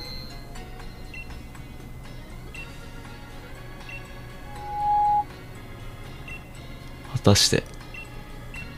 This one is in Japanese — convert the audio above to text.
出して